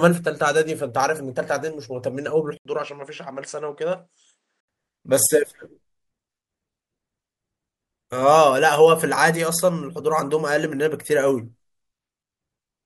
كمان في ثالثه اعدادي فانت عارف ان ثالثه اعدادي مش مهتمين قوي بالحضور عشان ما فيش اعمال سنه وكده بس اه لا هو في العادي اصلا الحضور عندهم اقل مننا بكتير قوي